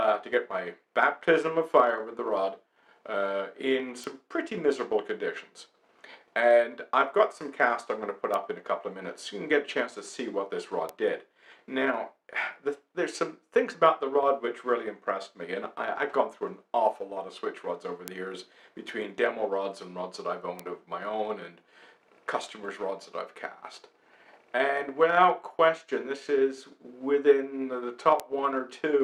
uh, to get my baptism of fire with the rod uh, in some pretty miserable conditions. And I've got some cast I'm going to put up in a couple of minutes so you can get a chance to see what this rod did. Now, the, there's some things about the rod which really impressed me, and I, have gone through an awful lot of switch rods over the years between demo rods and rods that I've owned of my own and customers' rods that I've cast. And without question, this is within the top one or two